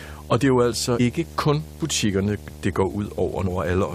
Og det er jo altså ikke kun butikkerne, det går ud over, når over alle